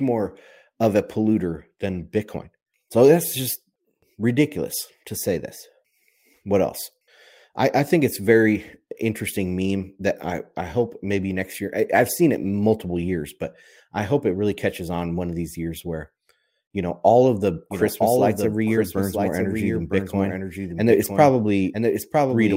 more of a polluter than Bitcoin. So that's just ridiculous to say this. What else? I, I think it's very interesting meme that I, I hope maybe next year. I, I've seen it multiple years, but I hope it really catches on one of these years where, you know, all of the Christmas lights every year burns more energy than Bitcoin. And it's probably three to